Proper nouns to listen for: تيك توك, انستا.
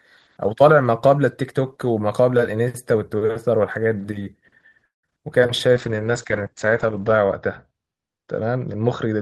او طالع ما قبل التيك توك وما قبل الانستا والتويتر والحاجات دي وكان شايف ان الناس كانت ساعتها بتضيع وقتها تمام المخرج